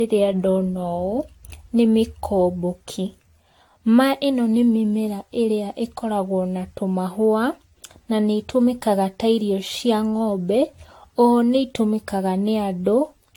rĩrĩa ndona ũũ, nĩ mĩkomboki, ĩno ni mĩmera ĩrĩa ikoragwo na tũmahũa na nĩĩtumĩkaga ta irio cia ngombe oho nĩitumĩkaga nĩ andũ